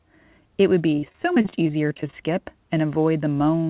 It would be so much easier to skip and avoid the moans